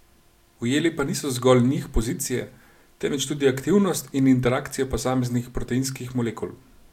Ujeli pa niso zgolj njih pozicije, temveč tudi aktivnost in interakcijo posameznih proteinskih molekul.